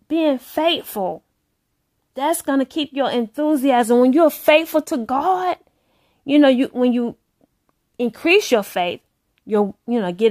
being faithful that's going to keep your enthusiasm when you're faithful to God. You know, you when you increase your faith, you're you know getting